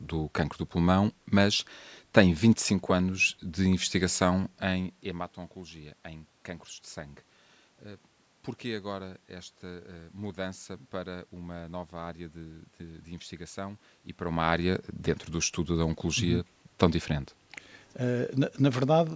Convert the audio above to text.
do cancro do pulmão, mas tem 25 anos de investigação em hemato-oncologia, em cancros de sangue. Uh, Porquê agora esta mudança para uma nova área de, de, de, investigação e para uma área dentro do estudo da oncologia uhum. tão diferente? Na, na, verdade,